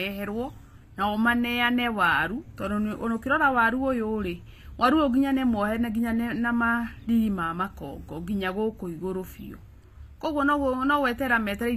mareherwo, nao maneane waru tondũ ona ũkĩrora waru ũyũ rĩ , waru ũyũ nginya nĩ mwohe ,na nginya na ma ndigi cia makongo nginya gũkũ ĩgũrũ biu, kugwo no gweterera metereire